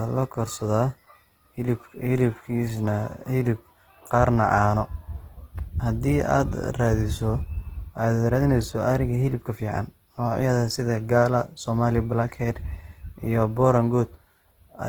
loo korsadaa hilib, qaarna caano. Haddii aad raadinayso ariga hilibka fiican, noocyada sida Galla, Somali Blackhead, iyo Boran goat